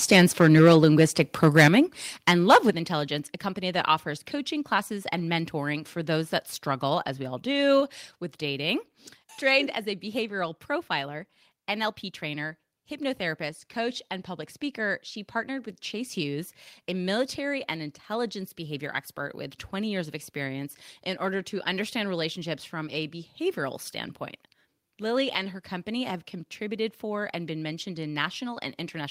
stands for Neuro Linguistic Programming, and Love with Intelligence, a company that offers coaching classes and mentoring for those that struggle, as we all do, with dating. Trained as a behavioral profiler, NLP trainer, hypnotherapist, coach, and public speaker, she partnered with Chase Hughes, a military and intelligence behavior expert with 20 years of experience, in order to understand relationships from a behavioral standpoint. Lily and her company have contributed for and been mentioned in national and international